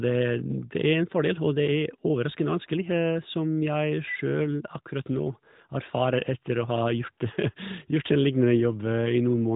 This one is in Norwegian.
det er det er en fordel, og det er overraskende vanskelig, som jeg sjøl akkurat nå erfarer etter å ha gjort gjort en lignende jobb i noen